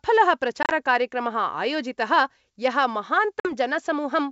सफलः प्रचारकार्यक्रमः आयोजितः । यः महान्तं जनसमूहं